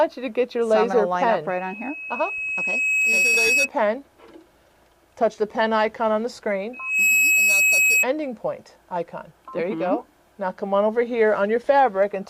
you to get your so laser I'm pen. line up right on here? Uh-huh. Okay. Use laser your laser pen. pen touch the pen icon on the screen, mm -hmm. and now touch your ending point icon. There mm -hmm. you go. Mm-hmm. Now come on over here on your fabric and